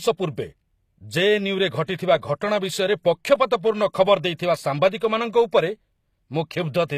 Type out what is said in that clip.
ବର୍ଷ ପୂର୍ବେ, ଜେ.ଏନ୍.ୟୁ.ରେ ଘଟିଥିବା ଘଟଣା ବିଷୟରେ ପକ୍ଷପାତପୂର୍ଣ୍ଣ ଖବର ଦେଇଥିବା ସାମ୍ବାଦିକମାନଙ୍କ ଉପରେ ମୁଁ କ୍ଷୁବ୍ଧ